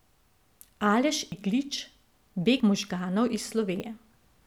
Aleš Iglič, Beg možganov iz Slovenije.